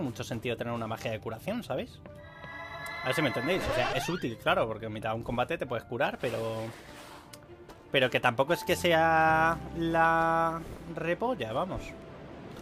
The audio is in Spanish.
mucho sentido tener una magia de curación, ¿sabes? A ver si me entendéis. O sea, es útil, claro, porque en mitad de un combate te puedes curar, pero... Pero que tampoco es que sea la repolla, vamos.